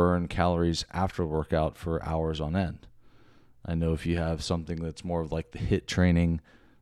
burn calories after workout for hours on end. I know if you have something that's more of like the HIIT training,